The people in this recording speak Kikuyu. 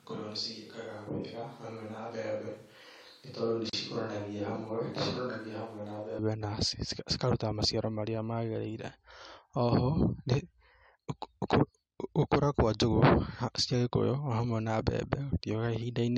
gĩkũyũ nĩ ciĩkaga wega hamwe na mbembe, nĩ tondũ nĩ cikũranagia hamwe, nĩcikũranagia hamwe na mbembe, na cikaruta maciaro marĩa magĩrĩire. O ho gũkũra kwa njũgũ cia gĩkũyũ o hamwe na mbembe gũtioyaga ihinda